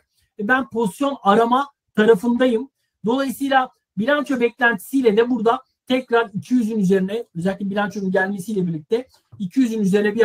ben pozisyon arama tarafındayım. Dolayısıyla bilanço beklentisiyle de burada tekrar 200'ün üzerine özellikle bilançonun gelmesiyle birlikte 200'ün üzerine bir